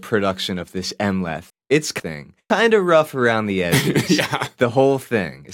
production of this MLAT thing. It's kind of rough around the edges. yeah. The whole thing is